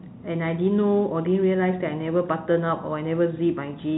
and I didn't know or didn't realize that I never button up or I never zip my jeans